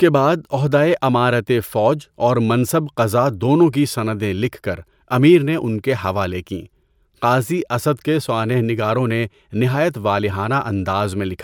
کے بعد عہدۂ امارتِ فوج اورمنصب قضا دونوں کی سندیں لکھ کر امیر نے ان کے حوالہ کیں، قاضی اسد کے سوانح نگاروں نے نہایت والہانہ انداز میں لکھا